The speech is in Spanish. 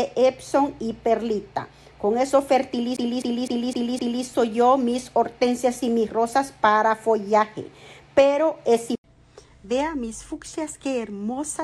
de Epson y perlita. Con eso fertilizo yo mis hortensias y mis rosas para follaje. Pero es Vea mis fucsias, qué hermosas